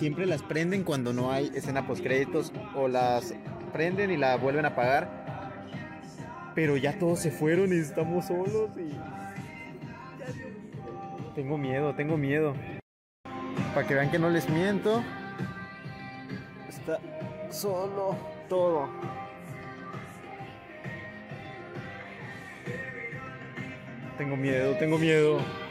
siempre las prenden cuando no hay escena post créditos o las prenden y la vuelven a apagar pero ya todos se fueron y estamos solos y... Tengo miedo, tengo miedo. Para que vean que no les miento. Está solo todo. Tengo miedo, tengo miedo.